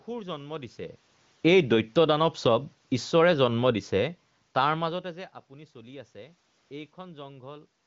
অসুৰ জন্ম দিছে, এই দৈত্য দানৱ চব ঈশ্বৰে জন্ম দিছে তাৰ মাজতে যে আপুনি চলি আছে এইখন জংঘল,